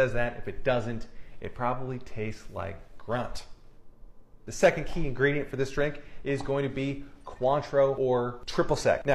that. If it doesn't, it probably tastes like grunt. The second key ingredient for this drink is going to be Cointreau or triple sec.